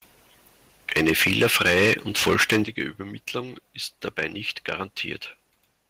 Eine fehlerfreie und vollständige Übermittlung ist dabei nicht garantiert.